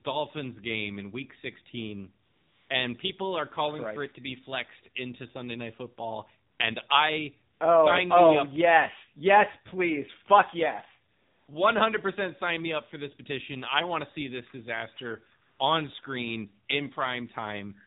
Dolphins game in week 16 and people are calling Christ. for it to be flexed into Sunday night football and I oh, sign me oh, up. yes. Yes, please. Fuck yes. 100% sign me up for this petition. I want to see this disaster on screen in prime time.